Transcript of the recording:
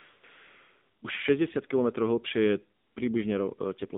Už 60 km hlbšie je približne e, teplota